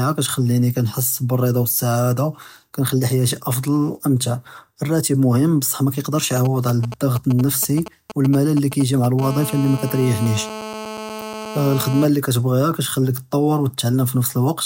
כתכליני נהס ב’רדה ואלסעדה, קאנחל חיאתי אחל ו’מתע, ואלר’אתב מ’הם בלסח’ מאקאידרש יעוז עלא אלד’غط אלנפסי ואלמלל אללי קאי ג’י מע אלוזיפה אללי מא כתראח’ניש. אלח’דמה אללי כתבחיה כת’ח’ליק תתת’ואר ו’תהנא פי נפס אלווקט,